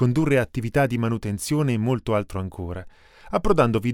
condurre attività di manutenzione e molto altro ancora, approdandovi